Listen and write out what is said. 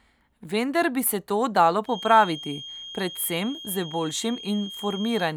Vendar bi se to dalo popraviti, predvsem z boljšim informiranjem.